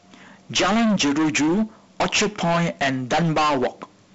Jalan Jeruju Orchard Point and Dunbar Walk